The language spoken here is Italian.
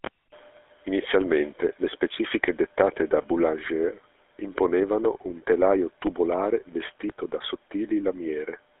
Inizialmente le specifiche dettate da Boulanger imponevano un telaio tubolare "vestito" da sottili lamiere.